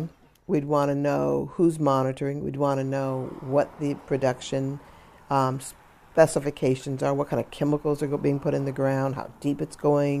We'd want to know who's monitoring. We'd want to know what the production um, specifications are, what kind of chemicals are being put in the ground, how deep it's going,